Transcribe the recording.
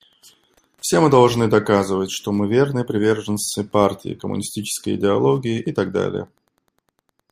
Все должны доказывать, что мы верные приверженцы партии, коммунистической идеологии и так далее.